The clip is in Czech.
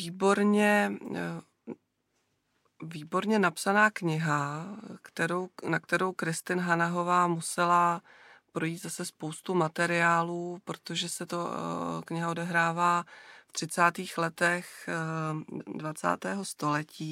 výborně eh, výborně napsaná kniha, kterou, na kterou Kristin Hanahová musela projít zase spoustu materiálů, protože se to eh, kniha odehrává v 30. letech 20. Eh, století